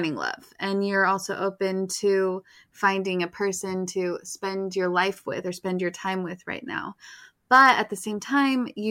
love and you're also open to finding a person to spend your life with or spend your time with right now. But at the same time,